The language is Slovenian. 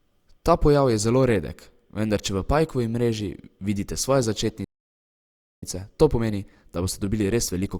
Ta pojav je zelo redek, vendar če v pajkovi mreži vidite svoje začetnice, to pomeni, da boste dobili res veliko